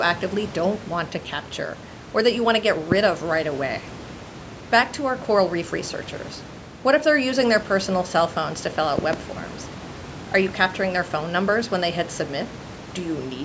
actively don't want to capture or that you want to get rid of right away. Back to our coral reef researchers. What if they're using their personal cell phones to fill out web forms? Are you capturing their phone numbers when they hit submit? Do you need